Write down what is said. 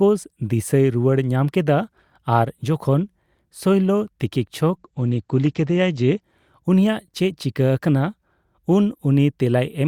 ᱫᱤᱥᱟᱹᱭ ᱨᱩᱭᱟᱹᱲ ᱧᱟᱢ ᱠᱮᱫᱟ ᱟᱨ ᱡᱚᱠᱷᱚᱱ ᱥᱚᱭᱞᱚᱛᱤᱠᱤᱷᱟᱠ ᱩᱱᱤ ᱠᱩᱞᱤ ᱠᱮᱫᱮᱭᱟᱭ ᱡᱮ ᱩᱱᱤᱭᱟᱜ ᱪᱮᱫ ᱪᱤᱠᱟᱹ ᱟᱠᱟᱱᱟ, ᱩᱱ ᱩᱱᱤ ᱛᱮᱞᱟᱭ ᱮᱢ